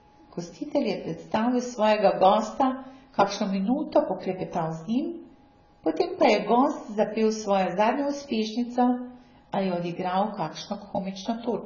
Gostitelj je predstavil svojega gosta, kakšno minuto poklepetal z njim, potem pa je gost zapel svojo zadnjo uspešnico ali odigral kakšno komično